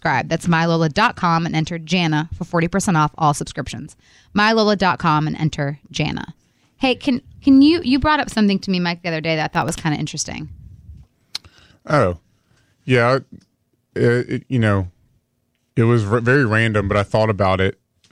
subscribe. That's mylola.com and enter Jana for 40% off all subscriptions. mylola.com and enter Jana. Hey, can can you you brought up something to me Mike the other day that I thought was kind of interesting. Oh. Yeah, it, it, you know, it was r- very random, but I thought about it.